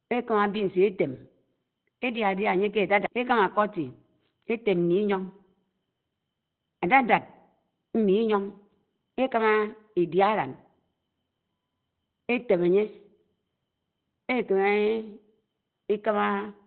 Édia dia ànye ké ádadád, ékam̄a ãko̱ti ētem m̃iyon̄, ãdádàd m̃yon̄ ékam̃a l̄dia ãl̄o̱n étem añye. ẽkene